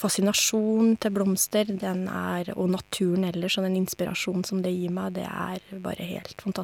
Fascinasjonen til blomster den er og naturen ellers og den inspirasjonen som det gir meg, det er bare helt